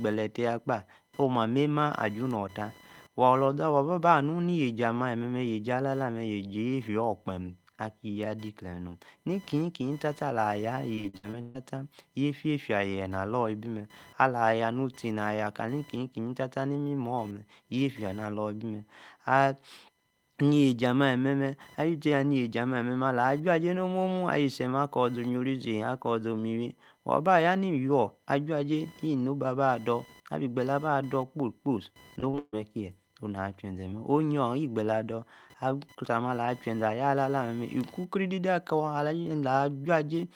igbele tayaa taa-me, Omamamma aju no tag, or taa ba amu, ni yast amer, yesi Jafia kpem nom. yefia, taa-ba lor niribi waa yejamee Yeji-mee-alon ajujay oyor, abi gbele aba-actor kposí kposi, nomu sti chei na, achese mee, a a-awn gbele ador, usti elku crididi akon, alos ajajay